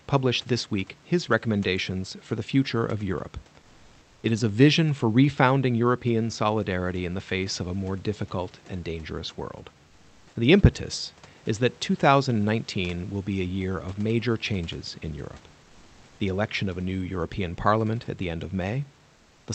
published this week his recommendations for the future of Europe. It is a vision for refounding European solidarity in the face of a more difficult and dangerous world. The impetus is that 2019 will be a year of major changes in Europe the election of a new European Parliament at the end of May, the